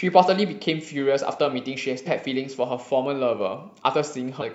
reportedly became furious after admitting she still had feelings for her former lover after seeing her